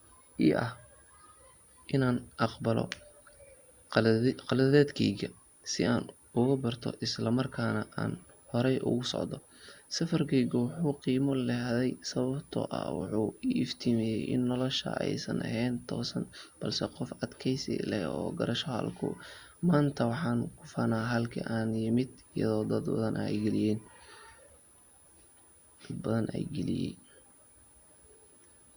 ii ahayd inaan aqbalo qaladaadkayga si aan uga barto isla markaana aan horay ugu socdo. Safarkaygu wuxuu qiimo leeyahay sababtoo ah wuxuu iftiimiyay in nolosha aysan aheyn toosan, balse qofka adkaysiga leh uu gaaro halka uu hiigsanayo. Maanta waxaan ku faanaa halkii aan ka yimid iyo dadaalka aan geliyay.